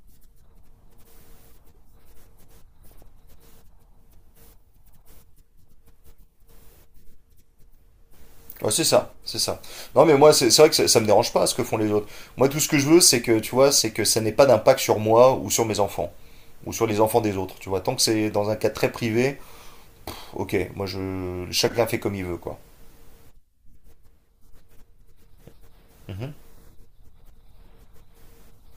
Ouais, c'est ça, c'est ça. Non, mais moi, c'est c'est vrai que ça, ça me dérange pas ce que font les autres. Moi, tout ce que je veux, c'est que, tu vois, c'est que ça n'ait pas d'impact sur moi ou sur mes enfants, ou sur les enfants des autres, tu vois. Tant que c'est dans un cadre très privé, ok, moi, je... chacun fait comme il veut, quoi. Mhm.